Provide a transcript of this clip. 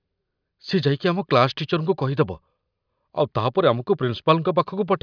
। ସିଏ ଯାଇକି ଆମ କ୍ଲାସ୍‌ ଟିଚରଙ୍କୁ କହିଦବ ଆଉ ତା'ପରେ ଆମକୁ ପ୍ରିନ୍ସିପାଲ୍‌ଙ୍କ ପାଖକୁ ପଠେଇ